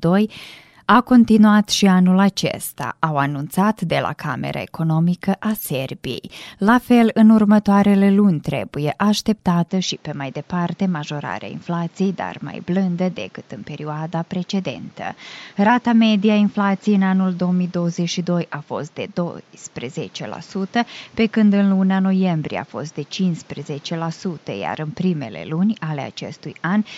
a continuat și anul acesta, au anunțat de la Camera Economică a Serbiei. La fel, în următoarele luni trebuie așteptată și pe mai departe majorarea inflației, dar mai blândă decât în perioada precedentă. Rata media inflației în anul 2022 a fost de 12%, pe când în luna noiembrie a fost de 15%, iar în primele luni ale acestui an